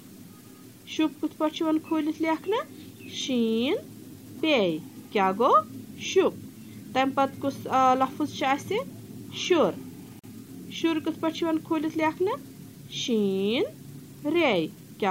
shop कथ पे खोलित लेखन शीन पे क्या गो शुप तम पत कुस लफज शुर शुर कथ पे खोलित लेखन शीन रे क्या